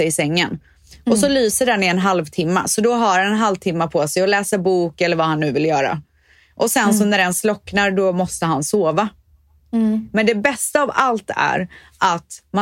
i sängen. Mm. Och så mm. lyser den i en halvtimme. Så då har han en halvtimme på sig att läsa bok eller vad han nu vill göra. Och sen mm. så när den slocknar, då måste han sova. Mm. Men det bästa av allt är att man